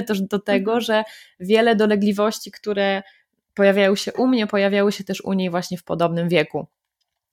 też do tego, mhm. że wiele dolegliwości, które pojawiają się u mnie, pojawiały się też u niej właśnie w podobnym wieku.